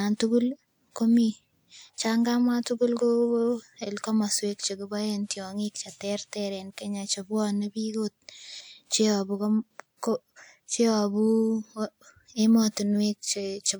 tugul ih komii chan kamwaa tugul ko komoswek chekibaen tiong'ik cheterter en Kenya chebwone biik ot cheyobu cheyobu emotinwek chebo